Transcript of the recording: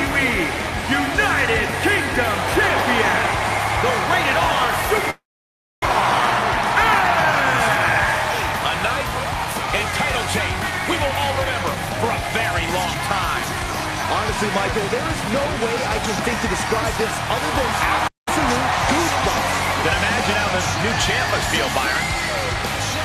Honestly, Michael, there is no way I can think to describe this other than absolute goosebumps. Then imagine how the new champ must feel, Byron.